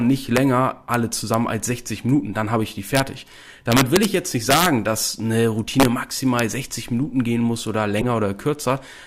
nicht länger alle zusammen als 60 Minuten, dann habe ich die fertig. Damit will ich jetzt nicht sagen, dass eine Routine maximal 60 Minuten gehen muss oder länger oder kürzer.